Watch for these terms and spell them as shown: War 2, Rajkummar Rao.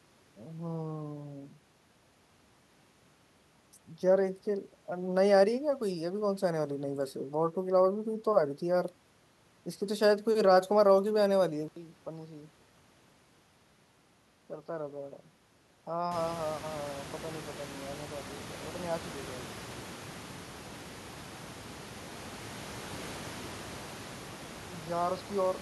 हम्म यार इसके नहीं आ रही है क्या कोई अभी कौन सा आने वाली नहीं वैसे वॉर टू के अलावा भी कोई तो आ रही थी यार इसकी तो शायद कोई राजकुमार राव की भी आने वाली है कोई फनी सी करता रहता है हाँ हाँ हाँ हाँ पता नहीं पता नहीं आने तो वाली है शायद पता नहीं आ चुकी है शायद यार उसकी और